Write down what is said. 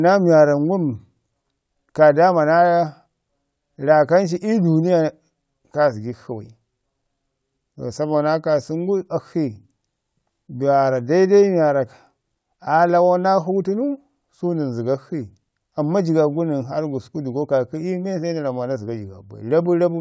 naa mi waarra ngum kaa dama naa rakan ci ii duuniyo kaa zəgikshi bai. To sabo naa kaasən ngum akshi, be waarra daidai mi waarra aa lawan nakshu tənu, su nən zəgak shi, amman jigaɓ gu nən harr gusku dəgo kaakə iyu men se na ramu maa na zəga jigaə bai, rabi rabi